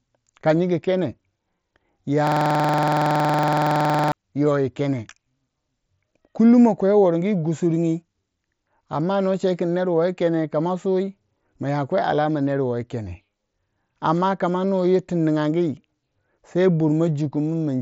ka nyingi kene ya yoh yi kene kulan si worongu yi gusurugi alma nor che kin ner wei kene kama sui maya kwe lallai ner wei kene lallai kama nu yir tu ni nayangi suwane burmai jukumni